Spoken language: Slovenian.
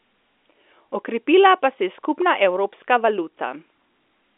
Okrepila pa se je skupna evropska valuta.